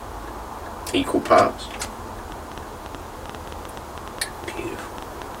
Equal parts. Beautiful.